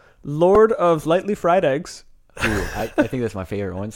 Lord of Lightly Fried Eggs. Ooh, I, I, think that's my favorite one so